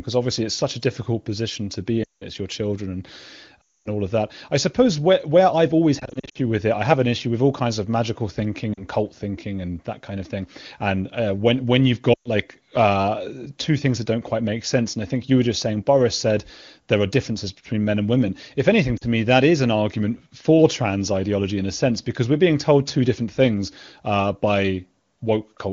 because obviously it's such a difficult position to be in it's your children. And all of that. I suppose where, where I've always had an issue with it, I have an issue with all kinds of magical thinking cult thinking and that kind of thing. And uh, when when you've got like uh, two things that don't quite make sense, and I think you were just saying Boris said there are differences between men and women. If anything, to me, that is an argument for trans ideology in a sense because we're being told two different things uh, by woke